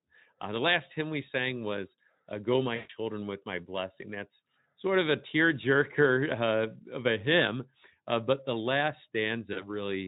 Uh, the last hymn we sang was uh, Go My Children with My Blessing. That's sort of a tearjerker uh, of a hymn, uh, but the last stanza really